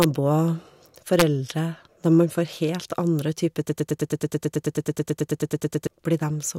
Naboer, foreldre, dem man får helt andre type blir dem